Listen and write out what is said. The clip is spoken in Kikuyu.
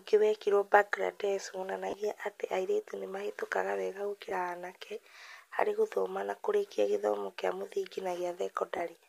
ũngĩ wekirũo Mbangirandesh wonanagia atĩ airĩtu nĩ mahetũka wega gũkĩra anake harĩ gũthoma na kũrĩkia gĩthomo kĩa mũthingi na gĩa thekondarĩ.